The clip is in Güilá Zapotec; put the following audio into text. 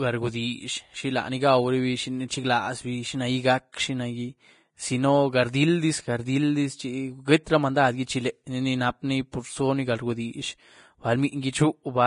gargudizh, xilanì gauwrubi, xini rchiglazbi, xinagí gac' xinagí, zino galrdieldiz-galrdieldiz chi queity ra mandadgí chyílé xini nap'ni pur zuni gargudizh bal mniny gí chi,